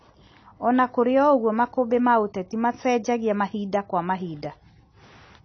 Ona kũrĩ ũguo makũmbĩ ma ũteti macenjagia mahĩnda kwa mahinda